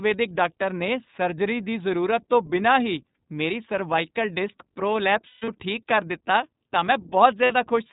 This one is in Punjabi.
ਡਾਕਟਰ ਨੇ ਸਰਜਰੀ ਦੀ ਜ਼ਰੂਰਤ ਤੋਂ ਬਿਨਾਂ ਹੀ ਮੇਰੀ ਸਰਵਾਈਕਲ ਡਿਸਕ ਪ੍ਰੋਲੈਪਸ ਨੂੰ ਠੀਕ ਕਰ ਦਿੱਤਾ ਤਾਂ ਮੈਂ ਬਹੁਤ ਜ਼ਿਆਦਾ ਖੁਸ਼